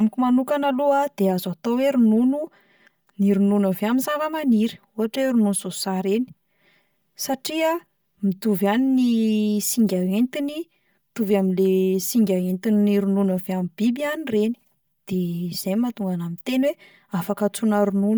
amiko manokana aloha de azo atao hoe ronono ny ronono avy amin'ny zava-maniry, ohatra hoe ronono soja ireny, satria mitovy ihany ny singa hoentiny, mitovy amin'le singa entin'ny ronono avy amin'ny biby ihany ireny, de izay mahatonga anahy miteny hoe afaka antsoina ronono